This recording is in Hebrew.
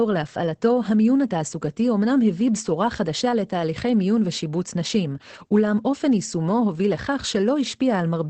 להפעלתו, המיון התעסוקתי אומנם הביא בשורה חדשה לתהליכי מיון ושיבוץ נשים, אולם אופן יישומו הוביל לכך שלא השפיע על מרבית